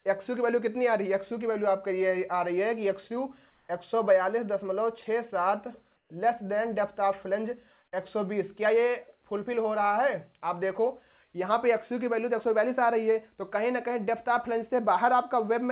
x की value कितनी आ रही है एक्स की वैल्यू आपका ये आ रही है कि एक्स यू एक सौ बयालीस दशमलव छः सात less than depth of flange एक सौ बीस क्या ये फुलफिल हो रहा है आप देखो यहाँ पे एक्स की वैल्यू तो एक आ रही है तो कहीं ना कहीं डेप्थ ऑफ फ्लेंज से बाहर आपका वेब